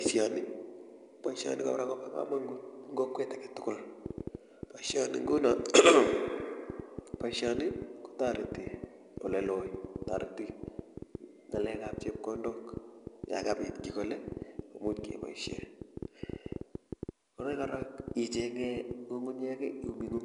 boisioni boisioni kora kobo komonut eng kokwet aketugul boisioni nguno, boisioni kotoreti olelooi toreti ngalekab chepkondok yakabit ki kole imuch keboisie ole korok ichenge ngungunyek